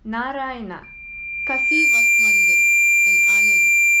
Narayana Kasiviswanathan and Anand